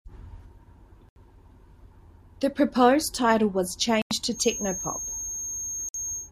The proposed title was changed to "Techno Pop".